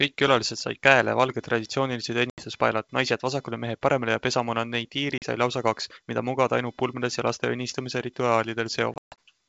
Kõik külalised said käele valged traditsioonilised õnnistuspaelad - naised vasakule, mehed paremale ja pesamuna Neytiri sai lausa kaks -, mida mungad ainult pulmades ja laste õnnistamiste rituaalidel seovad.